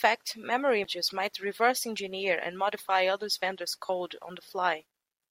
effect, memory managers might reverse-engineer and modify other vendors' code on the fly.